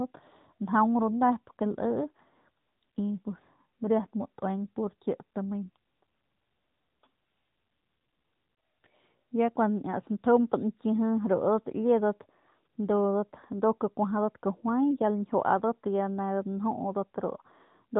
njaung ru nep ke lii y pus riat mu tueng kit tamen, ya kun biu santjump nkiji ya rudat liedat ndudat nduk kuajadat kajuay ya lañjiuadat ya nedat njudat ru